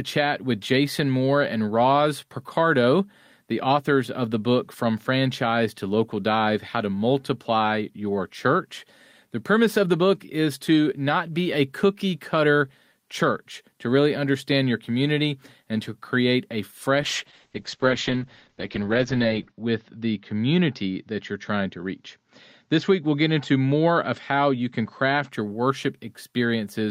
chat with Jason Moore and Roz Picardo, the authors of the book From Franchise to Local Dive How to Multiply Your Church. The premise of the book is to not be a cookie cutter church, to really understand your community and to create a fresh expression that can resonate with the community that you're trying to reach. This week, we'll get into more of how you can craft your worship experiences